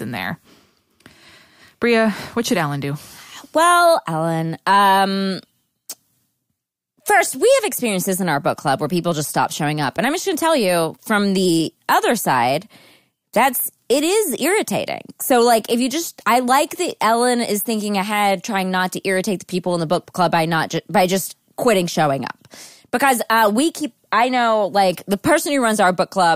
in there. Brea, what should Alan do? Well, Alan, um, First, we have experiences in our book club where people just stop showing up. And I'm just going to tell you from the other side, that's it is irritating. So, like, if you just, I like that Ellen is thinking ahead, trying not to irritate the people in the book club by not ju- by just quitting showing up, because uh, we keep. I know, like, the person who runs our book club